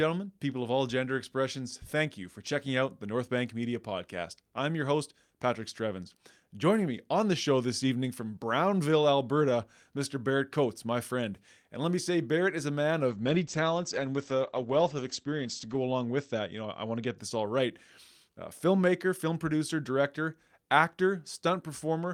gentlemen, people of all gender expressions, thank you for checking out the North Bank Media Podcast. I'm your host, Patrick Strevens. Joining me on the show this evening from Brownvale, Alberta, Mr. Barret Coates, my friend. And let me say, Barret is a man of many talents and with a, a wealth of experience to go along with that. You know, I want to get this all right. Uh, filmmaker, film producer, director, actor, stunt performer,